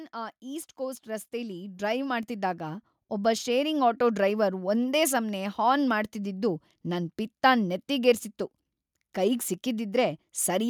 ಆ east coast ರಸ್ತೆಲಿ drive ಮಾಡ್ತಿದ್ದಾಗ ಒಬ್ಬ ಶೇರಿಂಗ್ ಆಟೋ ಡ್ರೈವರ್ ಒಂದೇ ಸಮ್ನೇ ಹಾರ್ನ್‌ ಮಾಡ್ತಿದ್ದಿದ್ದು ನನ್‌ ಪಿತ್ತನ್ ನೆತ್ತಿಗೇರ್ಸಿತ್ತು, ಕೈಗ್‌ ಸಿಕ್ಕಿದ್ದಿದ್ರೆ ಸರ್ಯಾಗ್‌